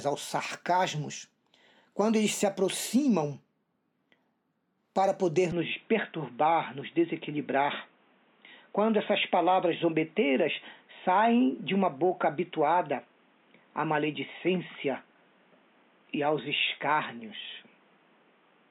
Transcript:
aos sarcasmos, quando eles se aproximam para poder nos perturbar, nos desequilibrar. Quando essas palavras zombeteiras saem de uma boca habituada à maledicência e aos escárnios.